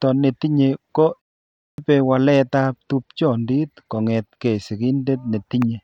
netinye ko ipe waletab tupchondit kong'etke sigindet netinye.